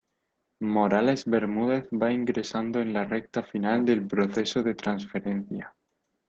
Morales Bermúdez, va ingresando en la recta final del proceso de transferencia.